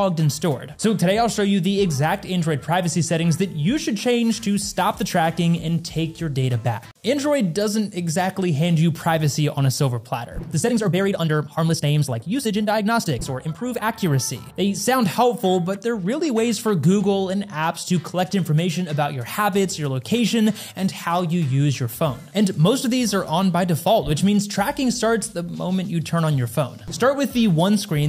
logged and stored. So today I'll show you the exact Android privacy settings that you should change to stop the tracking and take your data back. Android doesn't exactly hand you privacy on a silver platter. The settings are buried under harmless names like usage and diagnostics or improve accuracy. They sound helpful, but they're really ways for Google and apps to collect information about your habits, your location, and how you use your phone. And most of these are on by default, which means tracking starts the moment you turn on your phone. Start with the one screen